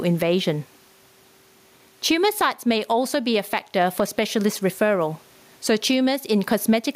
invasion. Tumour sites may also be a factor for specialist referral, so tumours in cosmetically